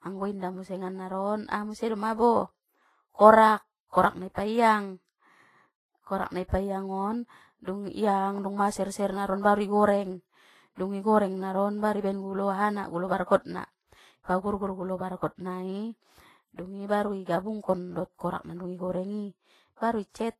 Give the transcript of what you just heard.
Anggo inda musengan naron, ahamuse doma bo, korak korak ni pahiang, korak nai paiang on dung iang dung ma ser ser naron baru igoreng, dung igoreng naron baru ibaen gulo ahana gulo bargotna, pagurgur gulo bargot nai, dungi baru igabungkon dot korak na mandung i gorengi, baru i cetak